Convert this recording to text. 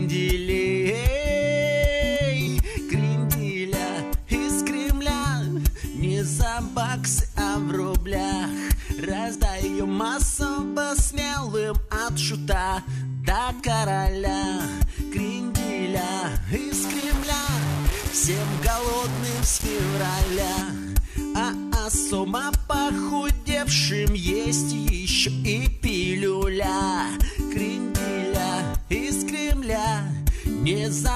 кренделей Кренделя из Кремля Не за баксы, а в рублях Раздай массово смелым от шута до короля из Кремля Всем голодным с февраля А особо похудевшим есть еще и пилюля Кренделя из Кремля не за